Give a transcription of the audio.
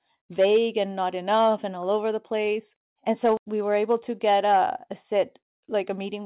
vague and not enough and all over the place and so we were able to get a, a sit like a meeting